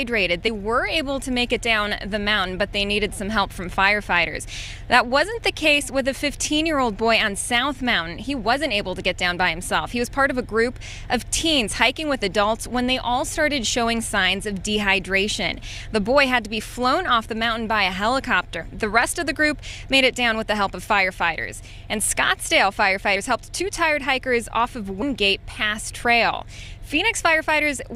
dehydrated. They were able to make it down the mountain, but they needed needed some help from firefighters. That wasn't the case with a 15 year old boy on South Mountain. He wasn't able to get down by himself. He was part of a group of teens hiking with adults when they all started showing signs of dehydration. The boy had to be flown off the mountain by a helicopter. The rest of the group made it down with the help of firefighters. And Scottsdale firefighters helped two tired hikers off of Wingate Pass Trail. Phoenix firefighters